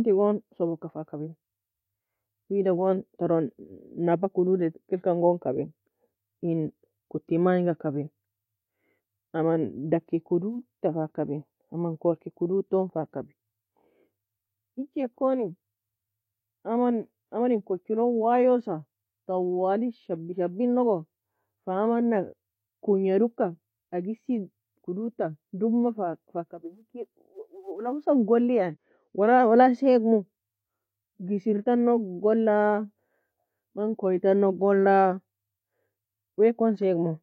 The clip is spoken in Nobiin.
goon subo ka fa kabin wida goon teron naba kodok ta elkan goon kaben en koti mange kabi, amn daki kodo fa doma kabie amn corki kdod ta fa kabieheie coni amn amn en kochei log waiyosa tawali shabi shabie nogue fa amn a konguha doka Agisie kodo ta doma fa kabie hikera husan goli yani wala sag moo gessir tan log gola koie tan log gola wala saig mou